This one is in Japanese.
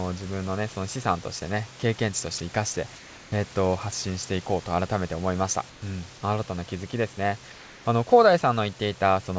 自分のね、その資産としてね、経験値として生かして、えー、っと、発信していこうと改めて思いました。うん。新たな気づきですね。あの、広大さんの言っていた、そ